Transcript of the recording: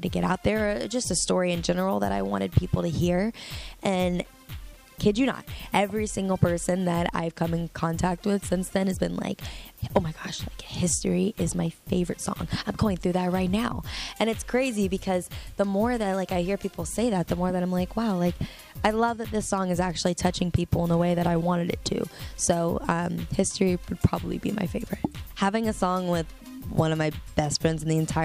to get out there, uh, just a story in general that I wanted people to hear. And kid you not, every single person that I've come in contact with since then has been like, oh my gosh, like history is my favorite song. I'm going through that right now. And it's crazy because the more that like I hear people say that, the more that I'm like, wow, like I love that this song is actually touching people in the way that I wanted it to. So um, history would probably be my favorite. Having a song with one of my best friends in the entire